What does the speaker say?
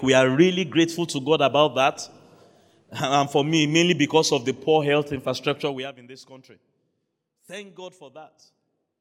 We are really grateful to God about that. And for me, mainly because of the poor health infrastructure we have in this country. Thank God for that.